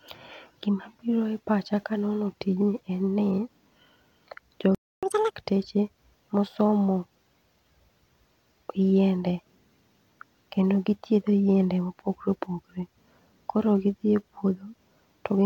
Gima biro e pacha kanono tijni en ni jogi chal lakteche mosomo yiende kendo githiedho yiende mopogore opogore koro gidhi e puodho to